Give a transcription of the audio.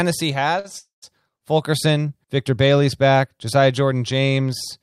Tennessee has, Fulkerson, Victor Bailey's back, Josiah Jordan James,